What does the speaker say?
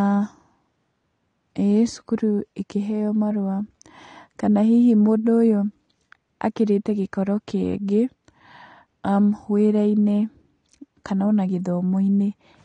ĩĩ cukuru ĩkĩheyo marũa, kana hihi mũndũ ũyũ akĩrĩte gĩkĩro kĩngĩ wĩra-inĩ kana ona gĩthomo-inĩ